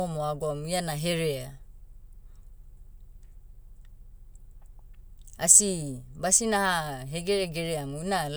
momo agwaum iana herea. Asi, basinaha hegeregereamu ina